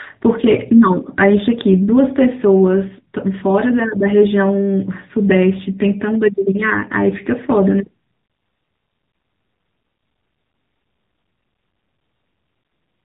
porque, não, a gente aqui, duas pessoas t- fora da, da região sudeste tentando adivinhar, aí fica foda, né?